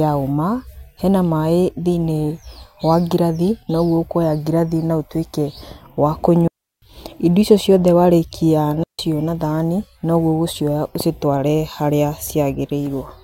kĩa hũma. Hena maĩ thĩiniĩ wa ngirathi, na ũguo ũkoya ngirathi ĩno na ũtuĩke wa kũnyua. Irio icio ciothe warĩkia nacio na thani, noguo ũgũcioya ũcitware harĩa ciagĩrĩirwo.